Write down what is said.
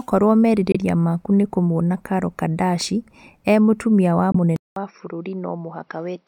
Okorwo merirĩria maku nĩ kũmũona Karol Kadashi e mũtumia wa mũnene wa bũrũri no mũhaka